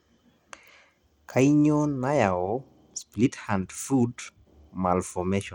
kainyioo nayau Split hand foot malformation?